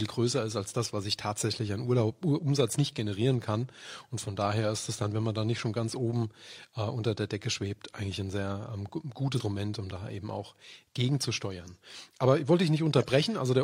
größer ist als das, was ich tatsächlich an Urlaub, Umsatz nicht generieren kann. Und von daher ist es dann, wenn man da nicht schon ganz oben äh, unter der Decke schwebt, eigentlich ein sehr ähm, gutes Instrument, um da eben auch gegenzusteuern. Aber wollte ich nicht unterbrechen, also der